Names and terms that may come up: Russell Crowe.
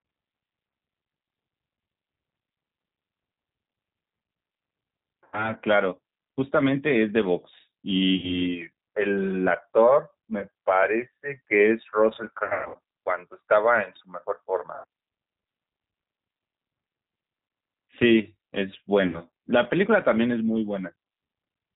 claro. Justamente es de box. Y el actor me parece que es Russell Crowe, cuando estaba en su mejor forma. Sí, es bueno. La película también es muy buena.